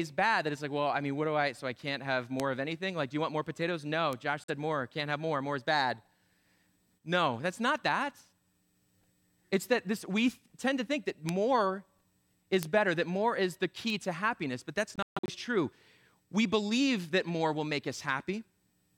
bad, that it's like, well, I mean, what do I, so I can't have more of anything? Like, do you want more potatoes? No. Josh said more. Can't have more. More is bad. No, that's not that. It's that this, we tend to think that more is better, that more is the key to happiness, but that's not always true. We believe that more will make us happy